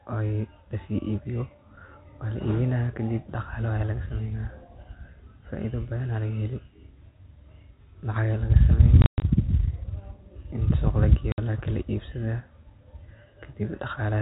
oo dhaqale wanagsan faido badan aa lagaheli maxa yele ini suq lageyo oo lakala ibsadha.